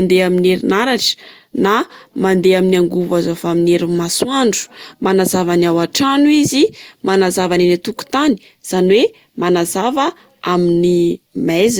mandeha amin'ny herinaratra, na mandeha angovo azo avy amin'ny herin'ny masoandro. Manazava ny ao an-trano izy, manazava ny eny antokotany, izany hoe manazava amin'ny maizina.